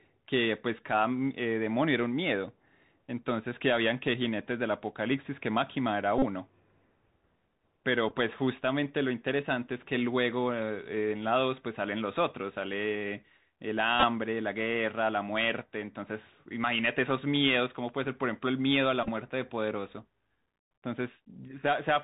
que pues cada eh, demonio era un miedo. Entonces, que habían que jinetes del apocalipsis, que Máquina era uno. Pero pues justamente lo interesante es que luego eh, eh, en la 2 pues salen los otros, sale el hambre, la guerra, la muerte, entonces imagínate esos miedos, cómo puede ser por ejemplo el miedo a la muerte de Poderoso. Entonces, se, va se va